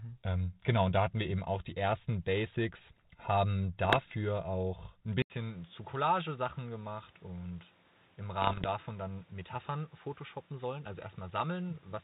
Mhm. Ähm, genau, und da hatten wir eben auch die ersten Basics haben dafür auch ein bisschen zu Collage-Sachen gemacht und im Rahmen davon dann Metaphern photoshoppen sollen. Also erstmal sammeln, was